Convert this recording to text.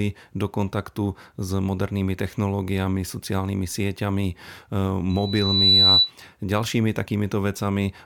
do kontaktu s modernými technológiami, sociálnymi sieťami, e, mobilmi a ďalšími takýmito vecami